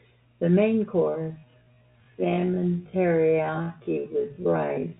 The main course, salmon teriyaki with rice,